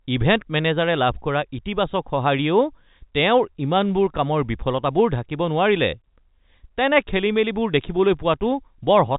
Event মেনেজাৰে লাভ কৰা ইতিবাচক সঁহাৰিয়েও তেওঁৰ ইমানবোৰ কামৰ বিফলতাবোৰ ঢাকিব নোৱাৰিলে। তেনে খেলিমেলিবোৰ দেখিবলৈ পোৱাটো বৰ